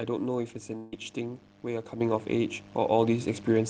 I don't know if it's an age thing where are coming of age or all these experiences